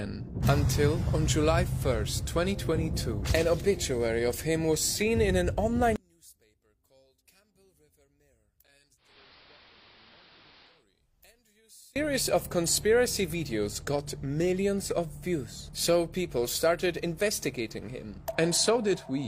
again until on July 1st, 2022. An obituary of him was seen in an online newspaper called Campbell River Mirror. And there's definitely more to this story. Andrew's series of conspiracy videos got millions of views, so people started investigating him. And so did we.